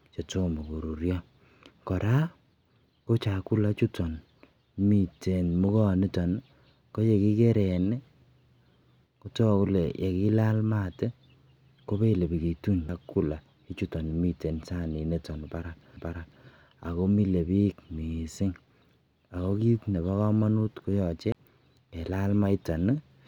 chetomo korurio koraa ko chakula ichuton miten mukaniton koyekikuren Kotaku Kole yekilala mat kobelebitun chaik ako chakula chuton miten saburiet ako mile bik mising akokit Nebo kamanut koyache kelala maiton